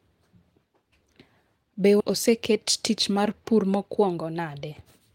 Be oseket tich mar pur mokuongo nade?